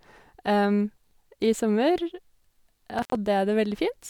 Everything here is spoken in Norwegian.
I sommer hadde jeg det veldig fint.